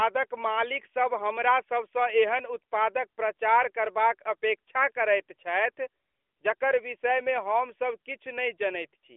उत्पादक मालिकसभ हमरा सभसँ एहन उत्पादक प्रचार करबाक अपेक्षा करैत छथि जकर विषयमे हमसभ किछु नहि जनैत छी,